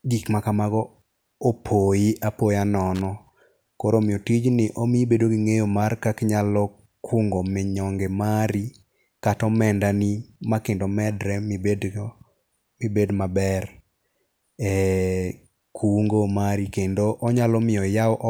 gik makamago opoyi apoya nono. Koro omiyo tijni omiyi ibedo gi ng'eyo mar kaka inyalo kungo minyonge mari kata omenda ni makendo medre mibed maber en kungo mari. Kendo onyalo miyo iyaw